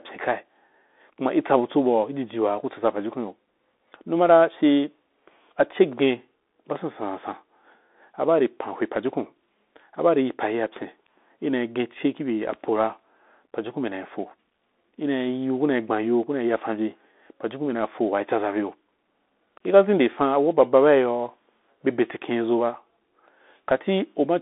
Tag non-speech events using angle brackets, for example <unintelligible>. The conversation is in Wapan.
yapyin kau kuma utsabutso bau ijijia waaku tsaza pajukunyo numara rye axhegen basabsab sabsab abaari po <unintelligible> ajukan abaari yi pa ayapa ina genxhe kibye apora pajukan benako ina yiu kuna gbanya kuna yaranbye pajukaa bena zende kan abu ba baba baa hara be betsikheni zo ba, kati uma